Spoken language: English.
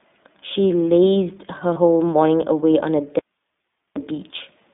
she lazed her whole morning away on A deck beach